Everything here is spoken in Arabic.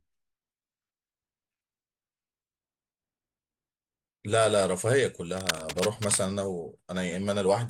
لا لا رفاهيه كلها بروح مثلا انا و... انا يا اما انا لوحدي